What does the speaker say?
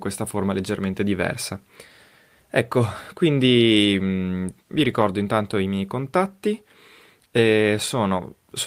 questa forma leggermente diversa. Ecco, quindi mh, mm, vi ricordo intanto i miei contatti. Eh, sono su